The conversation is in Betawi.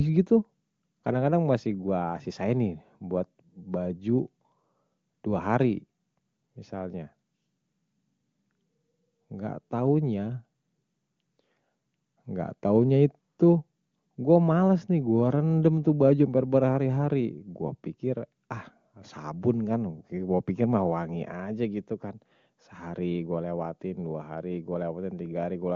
gitu, kadang-kadang masih gue sisain nih buat baju dua hari misalnya. Nggak taunya, nggak taunya itu gue males nih, gue rendam tuh baju hampir berhari-hari. Gue pikir ah sabun kan, gue pikir mah wangi aja gitu kan. Sehari gue lewatin, dua hari gue lewatin, tiga hari gue